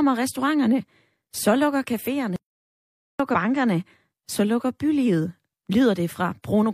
kommer restauranterne – så lukker caféerne, lukker bankerne, så lukker bylivet, lyder det fra Bruno